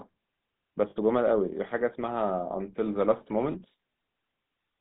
بس جمال قوي حاجه اسمها Until the Last Moment